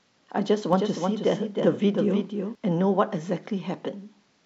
I just want to see that the video and know what exactly happened